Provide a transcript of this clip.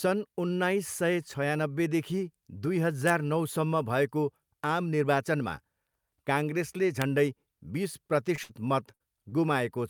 सन् उन्नाइस सय छयानब्बेदेखि दुई हजार नौसम्म भएको आम निर्वाचनमा काङ्ग्रेसले झन्डै बिस प्रतिशत मत गुमाएको